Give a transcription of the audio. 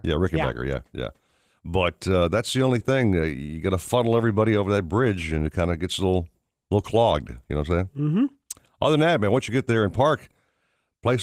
Yeah, Rickenbacker. Yeah, yeah. yeah. But uh, that's the only thing. Uh, you got to funnel everybody over that bridge, and it kind of gets a little a little clogged. You know what I'm saying? Mm-hmm. Other than that, man, once you get there and park, place